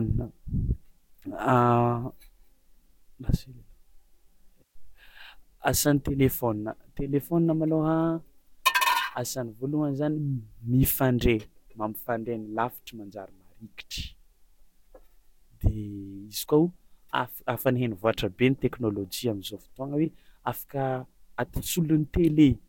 ndraso hely aloha, asan'ny telefaonina telefaonina malôha asany voalohany zany m- mifandray mampifandray ny lavitry manjary marikitry de izy koa o afa afa nihai-nivoàtra be ny teknôlôjia am'zao fotoagna hoe afaka atao solon'ny tele